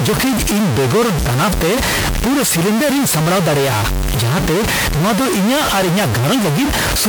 ᱡᱚᱠᱷᱮᱡ ᱤᱧ ᱵᱮᱜᱚᱨ ᱛᱟᱱᱟᱵ ᱛᱮ ᱯᱩᱨᱟᱹ ᱥᱤᱞᱤᱱᱰᱟᱨ ᱤᱧ ᱥᱟᱢᱲᱟᱣ ᱫᱟᱲᱮᱭᱟᱜᱼᱟ, ᱡᱟᱦᱟᱸᱛᱮ ᱱᱚᱶᱟ ᱫᱚ ᱤᱧᱟᱹᱜ ᱟᱨ ᱤᱧᱟᱹᱜ ᱜᱷᱟᱸᱨᱚᱧᱡ ᱞᱟᱹᱜᱤᱫ